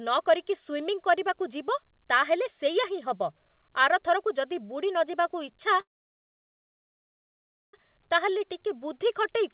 ନକରିକି ସ୍ଵିମିଂ କରିବାକୁ ଯିବ, ତା'ହେଲେ ସେଇଆ ହିଁ ହବ । ଆର ଥରକୁ ଯଦି ବୁଡ଼ିନଯିବାକୁ ଇଚ୍ଛା, ତା'ହେଲେ, ଟିକେ ବୁଦ୍ଧି ଖଟେଇକି